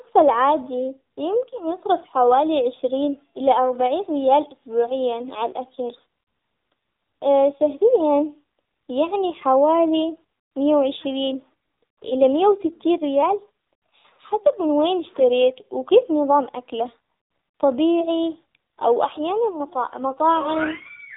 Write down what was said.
العادي يمكن يصرف حوالي عشرين إلى أربعين ريال أسبوعياً على الأكل، شهرياً يعني حوالي مائة وعشرين إلى مائة وستين ريال حسب من وين اشتريت وكيف نظام أكله، طبيعي أو أحياناً مط- مطاعم.